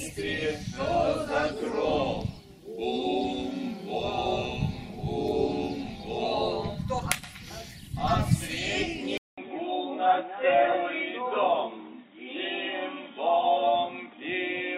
что за кровь?